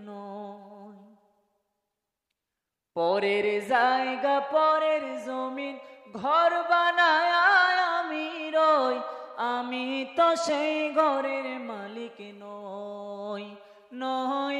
নই পরের জায়গা পরের জমিন ঘর বানায় আমি রই আমি তো সেই ঘরের মালিক নই নই